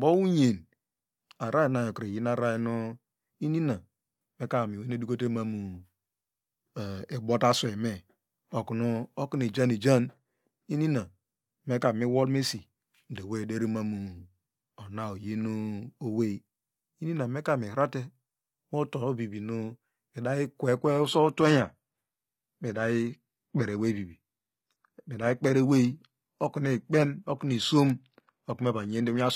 unuene ararar nekre iyin ararar nu inina meka monwane duko te mamu nh eh mibote aswey me okunu okunu ijan ijan inina meka miwolmesido awey ederimamu ona oyin owey inina meka mihrate muto vivi nu iday kwekwe usow twenyam mida kperi awey vivi miday kperi awey okunu ikpen okunu isom okunu eva nyende mu inwi